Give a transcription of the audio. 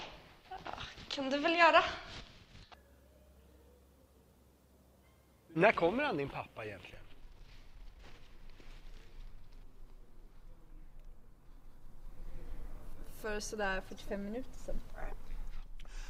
Kan du väl göra. När kommer han din pappa egentligen? För sådär 45 minuter sedan.